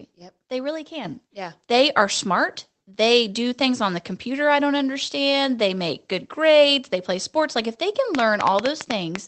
Yep. They really can. Yeah. They are smart they do things on the computer I don't understand. They make good grades. They play sports. Like, if they can learn all those things, they